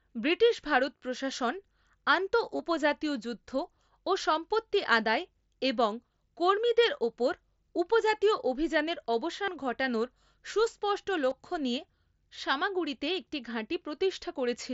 British Bharat প্রশাসন আন্তঃউপজাতীয় যুদ্ধ ও সম্পত্তি আদায় এবং কর্মীদের ওপর উপজাতীয় অভিযানের অবসান ঘটানোর সুস্পষ্ট লক্ষ্য নিয়ে সামাগুড়িতে একটি ঘাঁটি প্রতিষ্ঠা করেছিল।